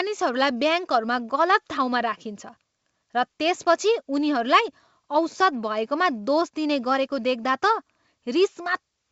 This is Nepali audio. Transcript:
मानिसहरूलाई ब्याङ्कहरूमा गलत ठाउँमा राखिन्छ, र त्यसपछि उनीहरूलाई औसत भएकोमा दोष दिने गरेको देख्दा त रिस मात्रै